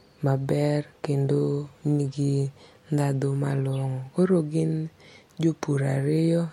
maber kendo nigi thatho malongo' koro gin jopur ariyo